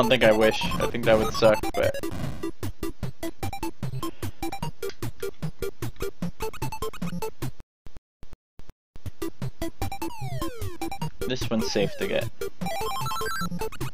don't think I wish. I think that would suck, but... This one's safe to get.